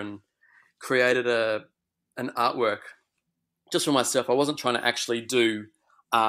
and created a an artwork just for myself. I wasn't trying to actually do